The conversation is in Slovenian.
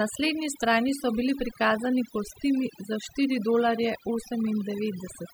naslednji strani so bili prikazani kostimi za štiri dolarje osemindevetdeset.